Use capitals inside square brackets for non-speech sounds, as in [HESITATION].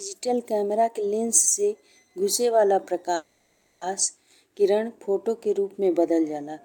digital camera के lens से घुसे वाला प्रकाश [HESITATION] किरण फोटो के रूप में बनल जाला